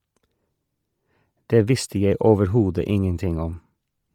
- Det visste jeg overhodet ingenting om.